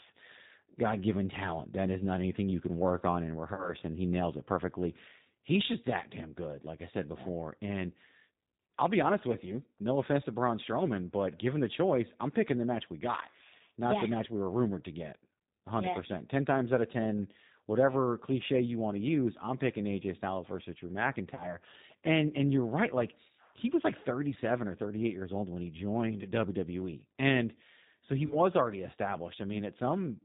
God given talent. That is not anything you can work on and rehearse. And he nails it perfectly. He's just that damn good. Like I said before. And I'll be honest with you. No offense to Braun Strowman, but given the choice, I'm picking the match we got, not yes. the match we were rumored to get. 100%. Yes. 10 times out of 10, whatever cliche you want to use, I'm picking AJ Styles versus Drew McIntyre. And, and you're right. Like he was like 37 or 38 years old when he joined WWE. And so he was already established. I mean, at some